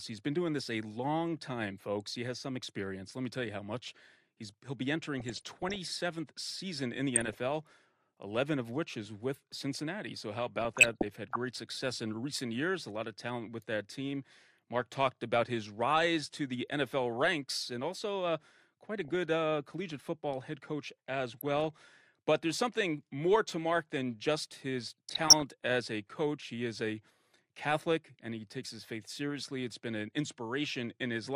He's been doing this a long time, folks. He has some experience. Let me tell you how much. He's, he'll be entering his 27th season in the NFL, 11 of which is with Cincinnati. So, how about that? They've had great success in recent years, a lot of talent with that team. Mark talked about his rise to the NFL ranks and also uh, quite a good uh, collegiate football head coach as well. But there's something more to Mark than just his talent as a coach. He is a Catholic and he takes his faith seriously. It's been an inspiration in his